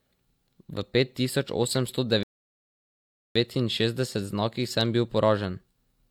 V pet tisoč osemsto devetinšestdesetih znakih sem bil poražen.